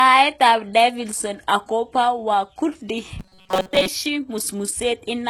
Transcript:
ap Davidson agopa wakurdi koteshin musmuset